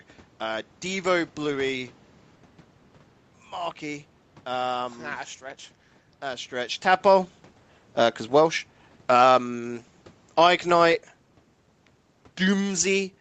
uh, Devo, Bluey, Marky, um, nah, a stretch, a uh, stretch, Tapo, because uh, Welsh, um, Ignite, Doomsee,